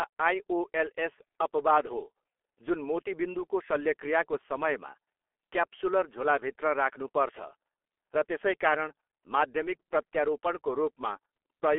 IOLs अपवाद हो, जुन मोतीबिन्दुको शल्यक्रियाको समयमा क्याप्सुलर झोलाभित्र राख्नुपर्छ र त्यसैकारण माध्यमिक प्रत्यारोपणको रूपमा प्रयोग